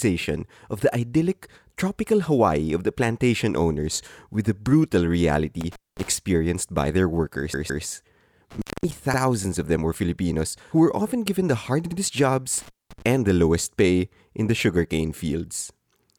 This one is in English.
of the idyllic tropical Hawaii of the plantation owners with the brutal reality experienced by their workers. thousands of them were Filipinos who were often given the hardest jobs and the lowest pay in the sugarcane fields.